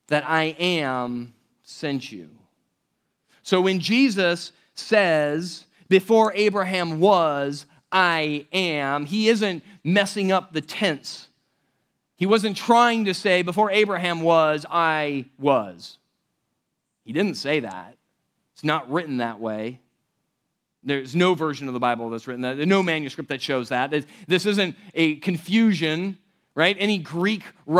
that I am sent you. So when Jesus says, Before Abraham was, I am, he isn't messing up the tense. He wasn't trying to say, Before Abraham was, I was. He didn't say that. It's not written that way. There's no version of the Bible that's written that. There's no manuscript that shows that. This isn't a confusion, right? Any Greek